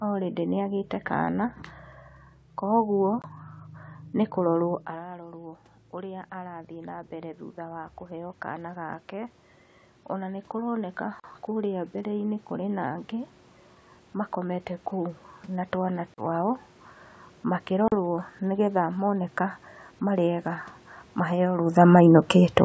already nĩagĩte kana. Koguo nĩkũrorwo ararorwo ũrĩa arathiĩ na mbere thutha wakũheyo kana gake. Ona nĩkũroneka kũrĩa mbere-inĩ kũrĩ na angĩ, makomete kũu na twana twao makĩrorwo, nĩgetha moneka marĩa ega maheyo rũtha mainũke na